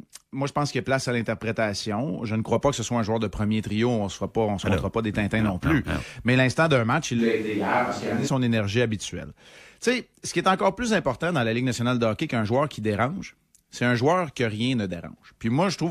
moi, je pense qu'il y a place à l'interprétation. Je ne crois pas que ce soit un joueur de premier trio. On ne se pas, on se ah pas des tintins non, plus. Mais l'instant d'un match, il l'a été hier parce qu'il a amené son énergie habituelle. Tu sais, ce qui est encore plus important dans la Ligue nationale de hockey qu'un joueur qui dérange, c'est un joueur que rien ne dérange. Puis moi, je trouve